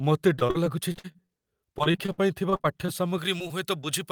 ମୋତେ ଡର ଲାଗୁଛି ଯେ ପରୀକ୍ଷା ପାଇଁ ଥିବା ପାଠ୍ୟସାମଗ୍ରୀ ମୁଁ ହୁଏତ ବୁଝି ପାରିବିନାହିଁ।